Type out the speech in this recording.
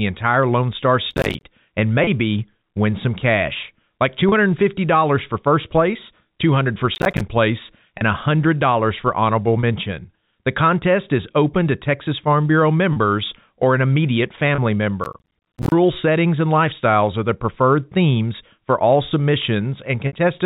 entire Lone Star State and maybe win some cash. Like $250 for first place, 200 dollars for second place, and $100 for honorable mention. The contest is open to Texas Farm Bureau members or an immediate family member. Rural settings and lifestyles are the preferred themes for all submissions, and contestants